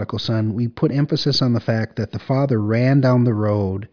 son, we put emphasis on the fact that the father ran down the road